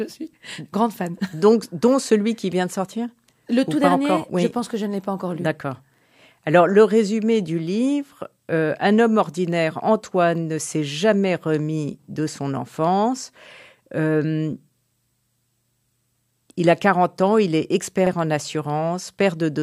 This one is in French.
suis grande fan. Donc, dont celui qui vient de sortir Le tout dernier, je pense que je ne l'ai pas encore lu. D'accord. Alors, le résumé du livre, euh, un homme ordinaire, Antoine, ne s'est jamais remis de son enfance. Euh, il a 40 ans, il est expert en assurance, père de deux